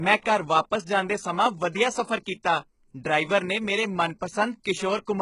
ਮੈਂ ਘਰ ਵਾਪਸ ਜਾਂਦੇ ਸਮਾਂ ਵਧੀਆ ਸਫ਼ਰ ਕੀਤਾ। ਡਰਾਈਵਰ ਨੇ ਮੇਰੇ ਮਨਪਸੰਦ ਕਿਸ਼ੋਰ ਕੁਮਾਰ